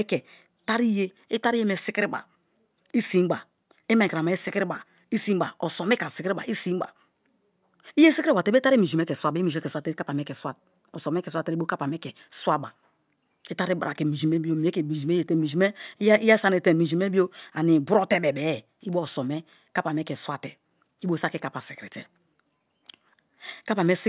ke tariye i tariye me sikiriba i sin ba i mai kramaye sikiriba i sin ba oson me ke ani sikiriba i sin ba iyei sikiriba te i tari minji me ke swaba i minji me ke swate i kapa me ke swaba oson me ke swatere me i bo kapa me ke swaba i tari bra ke mie ke minji me bio yete minji me bio ani brote bebe-e i bo saki kapa sakirite kapa me